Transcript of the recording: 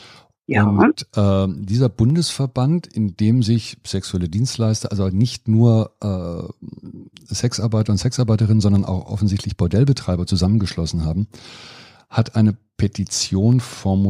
Ja. Und äh, dieser Bundesverband, in dem sich sexuelle Dienstleister, also nicht nur äh, Sexarbeiter und Sexarbeiterinnen, sondern auch offensichtlich Bordellbetreiber zusammengeschlossen haben, hat eine Petition